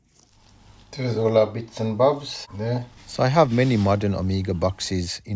There's all our bits and bobs there. So I have many modern Omega boxes in